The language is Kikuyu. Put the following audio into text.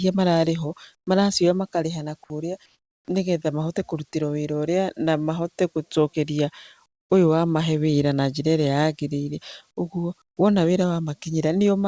irĩa mararĩhwo maroya makarĩha nakũrĩa nĩgetha mahote kũrutĩra wĩra ũrĩa na mahote gũcokeria ũyũ wamahe wĩra na njĩra ĩrĩa yagĩriire. Ũguo wona wĩra wamakinyĩra nĩ o